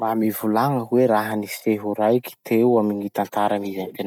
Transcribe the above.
Mba mivolagna hoe raha-niseho raiky teo amy gny tantaran'i Vietnam?